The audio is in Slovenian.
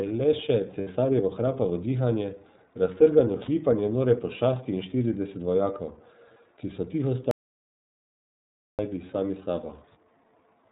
le še cesarjevo hrapavo dihanje, raztrgano hlipanje nore pošasti in štirideset vojakov, ki so tiho bi sami s sabo.